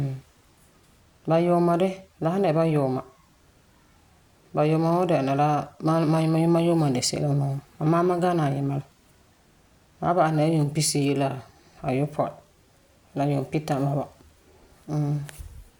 Ba yuuma de, la san dɛna ba yuuma ba yuuma wan dɛna la mam yuuma n de se'em la nuu amaa mam gani ayima la. A wan ba'asum dɛna la yuumpisiyi la ayopɔi la yuumpitã bɔba mm.